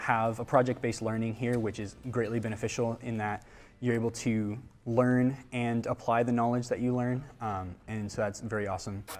have a project-based learning here, which is greatly beneficial in that you're able to learn and apply the knowledge that you learn. Um, and so that's very awesome.